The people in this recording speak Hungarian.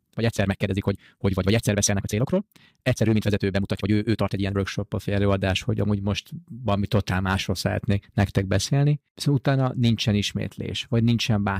Vagy egyszer megkérdezik, hogy hogy vagy, vagy egyszer beszélnek a célokról, egyszer ő, mint vezető bemutatja, vagy ő, ő tart egy ilyen workshop a előadás, hogy amúgy most valami totál másról szeretnék nektek beszélni, szóval utána nincsen ismétlés, vagy nincsen